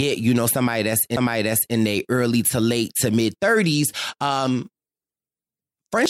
get, you know, somebody that's in their early to late to mid thirties, um, Friendships